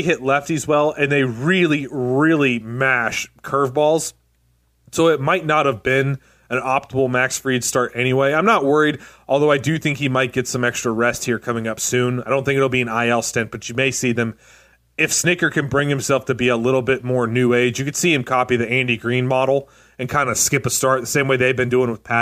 hit lefties well, and they really, really mash curveballs. So it might not have been – an optimal Max Fried start anyway. I'm not worried, although I do think he might get some extra rest here coming up soon. I don't think it'll be an IL stint, but you may see them. If Snitker can bring himself to be a little bit more new age, you could see him copy the Andy Green model and kind of skip a start the same way they've been doing with